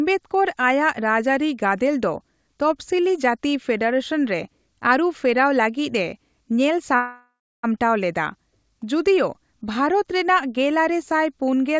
ᱟᱢᱵᱮᱫᱽᱠᱚᱨ ᱟᱭᱟᱜ ᱨᱟᱡᱽᱟᱹᱨᱤ ᱜᱟᱫᱮᱞ ᱫᱚ ᱛᱚᱯᱚᱥᱤᱞᱤ ᱡᱟᱹᱛᱤ ᱯᱷᱮᱰᱟᱨᱮᱥᱚᱱ ᱨᱮ ᱟᱹᱨᱩ ᱯᱷᱮᱨᱟᱣ ᱞᱟᱹᱜᱤᱫ ᱮ ᱧᱮᱞ ᱥᱟᱢᱴᱟᱣ ᱞᱮᱫᱟ, ᱡᱩᱫᱤᱭᱚ ᱵᱷᱟᱨᱚᱛ ᱨᱮᱱᱟᱜ ᱜᱮᱞᱟᱨᱮ ᱥᱟᱭ ᱯᱩᱱᱜᱮᱞ